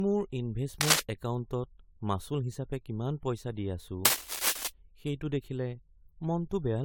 মোৰ ইনভেষ্টমেণ্ট একাউণ্টত মাচুল হিচাপে কিমান পইচা দি আছোঁ সেইটো দেখিলে মনটো বেয়া